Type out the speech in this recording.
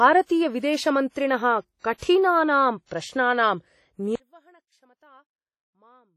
भारतीयविदेशमन्त्रिणः कठिनानां प्रश्नानां निर्वहणक्षमता मां